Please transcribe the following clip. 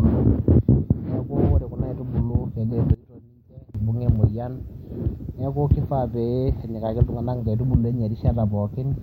Neeku ore kuna aitubulu etoito ninche ibung'a emoyian, neeku ifaa pee enyikaki iltung'anak inkaitubulu enye erishata pookin